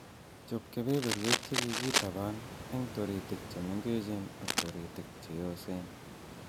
Choob kebeberwek chekikitaban en tiritik che mengechen ak toritik che yoosen.